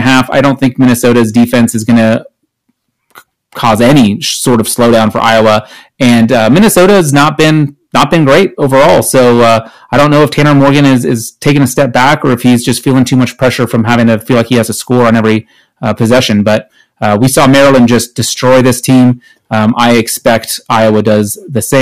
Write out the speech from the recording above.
a half. I don't think Minnesota's defense is going to cause any sort of slowdown for Iowa. And uh, Minnesota has not been not been great overall. So uh, I don't know if Tanner Morgan is is taking a step back or if he's just feeling too much pressure from having to feel like he has to score on every uh, possession. But uh, we saw Maryland just destroy this team. Um, I expect Iowa does the same.